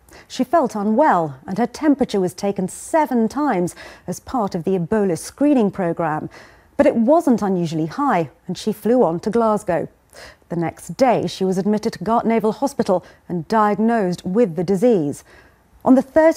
She felt unwell and her temperature was taken seven times as part of the Ebola screening programme. But it wasn't unusually high and she flew on to Glasgow. The next day, she was admitted to Gartnavel Hospital and diagnosed with the disease. On the 30th